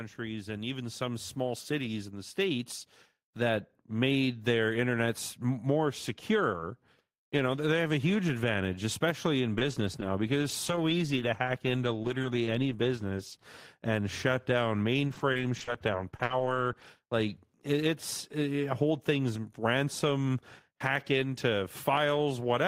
countries and even some small cities in the States that made their internets more secure. You know, they have a huge advantage, especially in business now, because it's so easy to hack into literally any business and shut down mainframe, shut down power. Like, it's it hold things ransom hack into files whatever